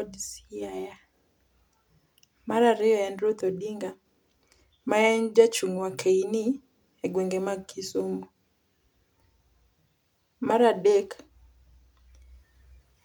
Siaya. Mar ariyo en Ruth Odinga ma en jachung wakeini ei Kisumu. Mar adek